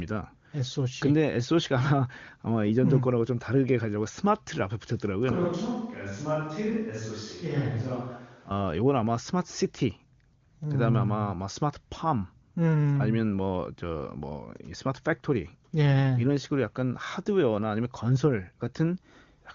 SOC. 근데 SOC가 아마, 아마 이전 정권하고 음. 좀 다르게 가려고 스마트를 앞에 붙였더라고요. 그렇죠. 그러니까 스마트 SOC. 예. 그래서 어 요건 아마 스마트 시티. 그다음에 음. 아마 아마 스마트 팜. 음. 아니면 뭐 저뭐 뭐 스마트 팩토리. 예. 이런 식으로 약간 하드웨어나 아니면 건설 같은